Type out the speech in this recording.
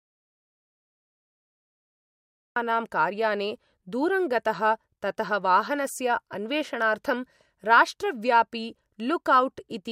कल्पितवन्तः कार्याने दूरं गतः ततः वाहनस्य अन्वेषणार्थं राष्ट्रव्यापि लुक् औट् इति